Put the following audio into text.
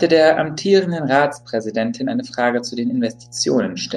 der amtierenden Ratspräsidentin eine Frage zu den Investitionen